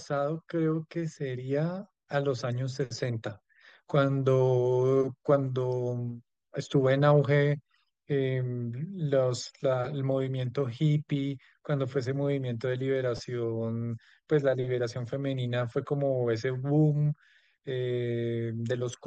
pasado creo que sería a los años 60, cuando, cuando estuvo en auge em, los, la- el movimiento hippie, cuando fue ese movimiento de liberación, pues la liberación femenina fue como ese boom eh, de los